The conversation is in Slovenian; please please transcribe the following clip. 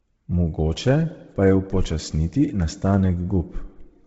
Mogoče pa je upočasniti nastanek gub.